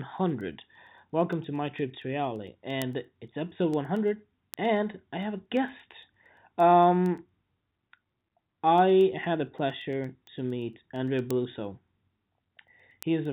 100. Welcome to my trip to reality and it's episode 100 and I have a guest. Um I had the pleasure to meet Andrea Belluso. He is a